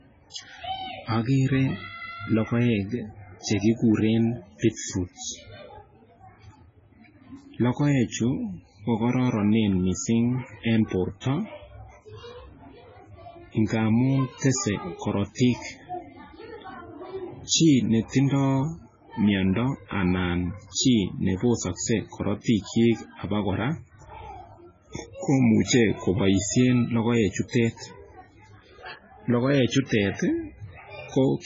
Ageren logoek che kikuren beetroots. Logoechu ko kararanen missing' en porto ngamun tese karatiik. Chi netindai miondo anan chi ne posakse karatiikchik apa kora komuchi kopaishen logoechutet. Logoechutet ko